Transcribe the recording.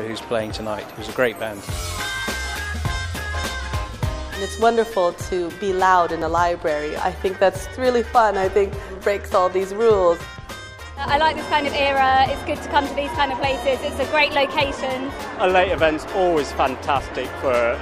who's playing tonight, who's a great band. It's wonderful to be loud in a library. I think that's really fun. I think breaks all these rules. I like this kind of era, it's good to come to these kind of places, it's a great location. A late event's always fantastic for a